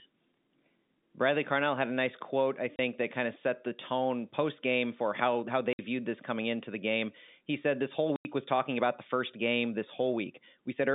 Bradley Carnell had a nice quote, I think, that kind of set the tone post game for how how they viewed this coming into the game. He said this whole week was talking about the first game this whole week. We said